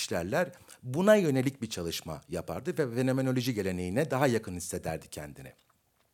işlerler? Buna yönelik bir çalışma yapardı ve fenomenoloji geleneğine daha yakın hissederdi kendini.